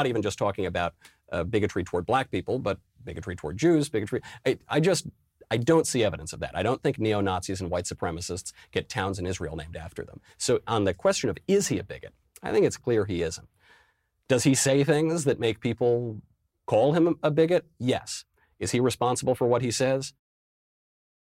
even just talking about uh, bigotry toward black people, but bigotry toward Jews, bigotry. I, I just I don't see evidence of that. I don't think neo Nazis and white supremacists get towns in Israel named after them. So, on the question of is he a bigot, I think it's clear he isn't. Does he say things that make people call him a bigot? Yes. Is he responsible for what he says? Yes. Would